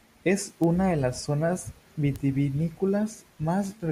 Es una de las zonas vitivinícolas más